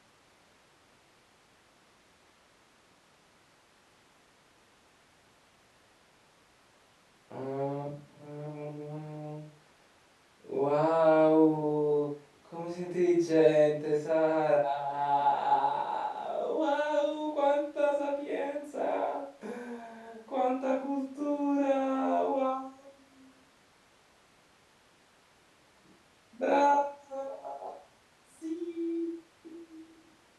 Ah, ah, wow, come sei intelligente, Sara! Wow, quanta sapienza! Quanta cultura! Wow! Brava! Sì!